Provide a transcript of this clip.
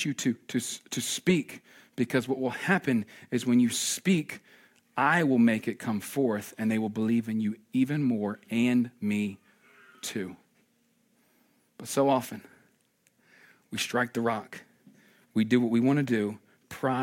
you to, to, to speak because what will happen is when you speak, I will make it come forth, and they will believe in you even more and me too. But so often, we strike the rock. We do what we want to do. Pride